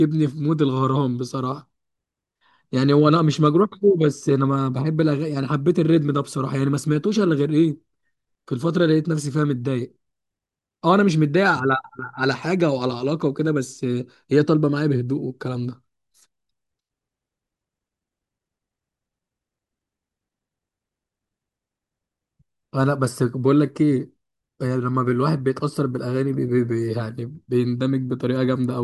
في مود الغرام بصراحه يعني هو انا مش مجروح قوي بس انا ما بحب الأغ... يعني حبيت الريتم ده بصراحه يعني ما سمعتوش الا غير ايه في الفتره اللي لقيت نفسي فيها متضايق اه انا مش متضايق على على حاجه او على علاقه وكده بس هي طالبه معايا بهدوء والكلام ده انا بس بقول لك ايه يعني لما الواحد بيتاثر بالاغاني بي بي بي يعني بيندمج بطريقه جامده